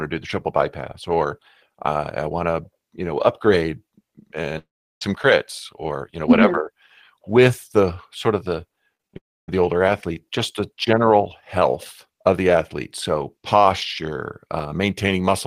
to do the triple bypass, or uh, I want to, you know, upgrade and some crits, or you know, mm-hmm. whatever. Mm-hmm. With the sort of the the older athlete, just the general health of the athlete. So posture, uh, maintaining muscle